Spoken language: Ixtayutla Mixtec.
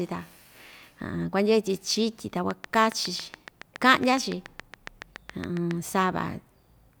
ta kuandye'e‑chi chityi ta kuakachi‑chi ka'ndya‑chi sava